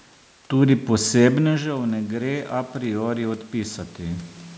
Tudi posebnežev ne gre a priori odpisati.